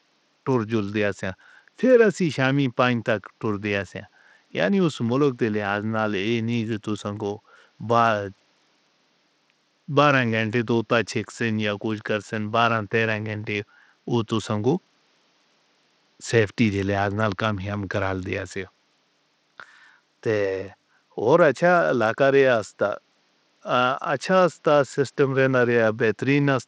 تو جلدی آ جا۔ بانڈک پور دَیا سے سیفٹی ریلے آج ناگ کنیا میں کرار دیا سے تو اور اچھا لگتا